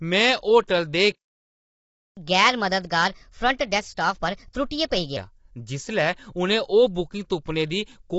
मैं होटलै दे गैर-मददगार फ्रंट डैस्क स्टाफ पर त्रुट्टियै पेई गेआ जिसलै उʼनें ओह् बुकिंग तुप्पने दी